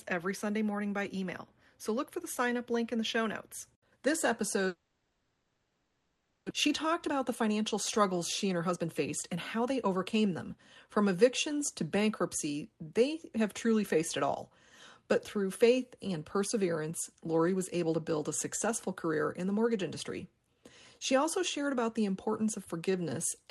every Sunday morning by email, so look for the sign up link in the show notes. This episode She talked about the financial struggles she and her husband faced and how they overcame them. From evictions to bankruptcy, they have truly faced it all. But through faith and perseverance, Lori was able to build a successful career in the mortgage industry. She also shared about the importance of forgiveness